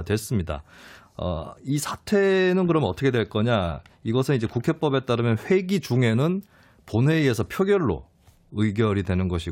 됐습니다. 어, 이 사태는 그럼 어떻게 될 거냐? 이것은 이제 국회법에 따르면 회기 중에는 본회의에서 표결로 의결이 되는 것이고요.